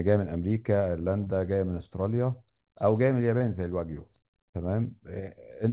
جايه من امريكا ايرلندا جايه من استراليا او جايه من اليابان زي الواجيو تمام إيه، انت